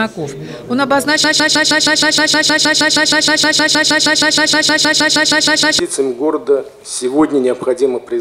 Чунаков. Он обозначил позициями города сегодня необходимо